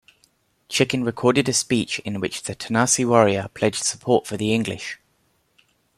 Chicken recorded a speech in which the Tanasi Warrior pledged support for the English.